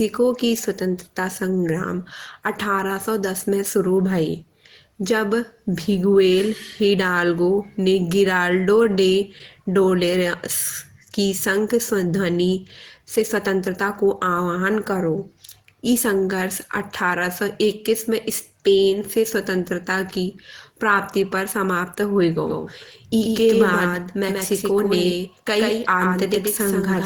की स्वतंत्रता संग्राम अट्ठारह सौ दस में शुरु भयी। जब भिगुवेल हिदालगो निग्राल्डो से स्वतंत्रता को आह्वान करौ। ई संघर्ष अट्ठारह सौ इक्कीस स्पैन ते स्वतंत्रता की प्राप्ति पर समाप्त हुई गाओ। एके बाद मैक्सिको ने कई आंतरिक संघर्षन